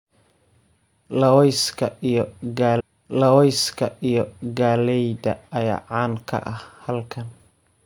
Lawska iyo galleyda ayaa caan ka ah halkan.